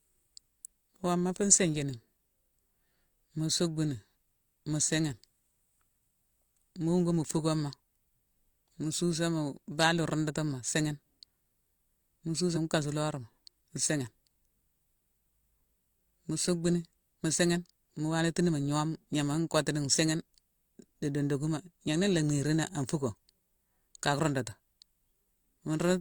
Woma fu nsinjénima, mu suckbuni, mu sighine. Mu wunku mu fugoma, mu susé mu baali rundutuma sighine, mu susé mu njkasulorma mu sighine, mu suckbuni mu sighine, mu walitini mu gnooma gnangh ma mu kottuni isighine di dondugughune; gnan lha niirine an fuckone, ka rundutu. Mu nrundutuma